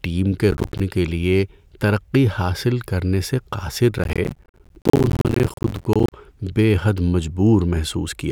Team کے رکن کے لیے ترقی حاصل کرنے سے قاصر رہے تو انہوں نے خود کو بے حد مجبور محسوس کیا۔